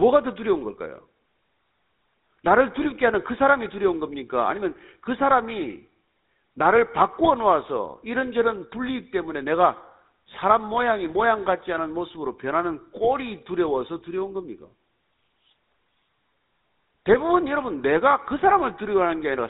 뭐가 더 두려운 걸까요? 나를 두렵게 하는 그 사람이 두려운 겁니까? 아니면 그 사람이 나를 바꾸어 놓아서 이런저런 불이익 때문에 내가 사람 모양이 모양 같지 않은 모습으로 변하는 꼴이 두려워서 두려운 겁니까? 대부분 여러분 내가 그 사람을 두려워하는 게 아니라